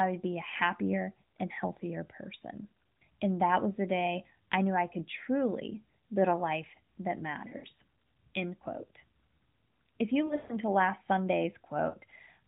I would be a happier and healthier person. And that was the day I knew I could truly build a life that matters. End quote. If you listen to last Sunday's quote,